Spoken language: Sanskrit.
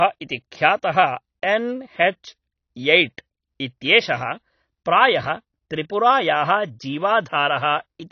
इति ख्यातः एन् एच् यैय्ट् इत्येषः प्रायः त्रिपुरायाः जीवाधारः